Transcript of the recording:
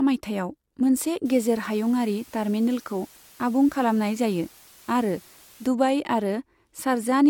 माइथायाव मोनसे गेजेर हायुंआरि टार्मिनेलखौ आबुं खालामनाय जायो आरो दुबाई आरो शारजाहनि